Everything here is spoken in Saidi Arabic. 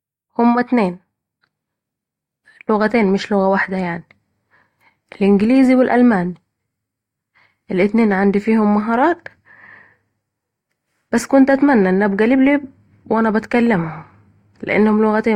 هما اتنين لغتين مش لغه وحده يعني انجليزي و ألماني... الاتنين عندي فيهم مهارات بس كنت اتمني ابقي لبلب وأنا بتكلمهم لانهم لغتين